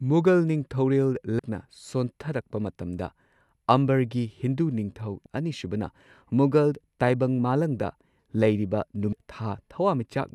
ꯃꯨꯘꯜ ꯅꯤꯡꯊꯧꯔꯦꯜ ꯂꯩꯕꯥꯛꯅ ꯁꯣꯟꯊꯔꯛꯄ ꯃꯇꯝꯗ ꯑꯝꯕꯔꯒꯤ ꯍꯤꯟꯗꯨ ꯅꯤꯡꯊꯧ ꯑꯅꯤꯁꯨꯕꯅ ꯃꯨꯘꯜ ꯇꯥꯏꯕꯪ ꯃꯥꯂꯪꯗ ꯂꯩꯔꯤꯕ ꯅꯨꯃꯤꯠ, ꯊꯥ, ꯊꯋꯥꯟꯃꯤꯆꯥꯛꯅꯆꯤꯡꯕꯁꯤꯡ